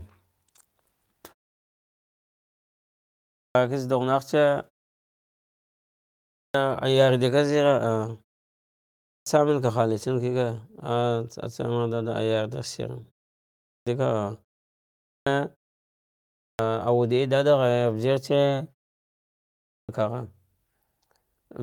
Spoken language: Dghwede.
kwarajtsa dugh naghtsa aya ayardi uka zaghe ah atsamenka hahtsauke ke, ah tsa tsam ghe dada ah ayadegh shir ayarchka ah, gute ka wude ir da dagh ujirtse kagha